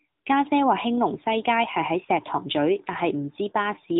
家姐話興隆西街係喺石塘咀但係唔知巴士